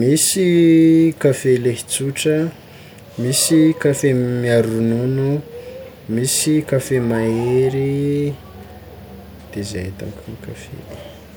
Misy kafe le tsotra, misy kafe miaro ronono, misy kafe mahery de zay kafe.